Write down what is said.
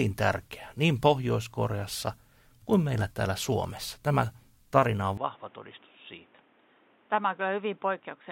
elintärkeää niin Pohjois-Koreassa kuin meillä täällä Suomessa. Tämä tarina on vahva todistus siitä. Tämä on kyllä hyvin poikkeuksellinen